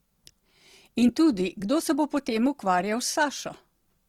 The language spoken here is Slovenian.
In tudi, kdo se bo potem ukvarjal s Sašo?